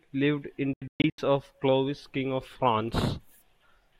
lived in the days of Clovis, king of France.